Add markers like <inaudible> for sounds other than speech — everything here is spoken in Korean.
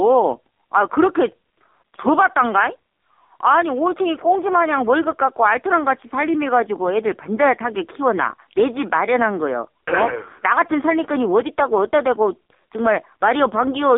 거요. 아, 그렇게 줘봤단가이? 아니, 올챙이 꽁지 마냥 월급 갖고 알토랑 같이 살림해가지고 애들 반듯하게 키워놔. 내 집 마련한 거요. 어? <clears throat> 나 같은 살림꾼이 어딨다고 어따 대고 정말 마리오 방귀오